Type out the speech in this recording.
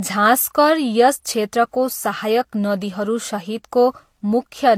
झाँसकर यस क्षेत्रको सहायक नदीहरूसहितको मुख्य